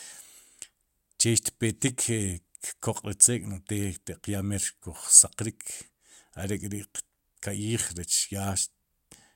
xtpetik e k'oq'ri tzeek no te taq ya meer xkuj saqrik arek'ri'qka'yij rech ya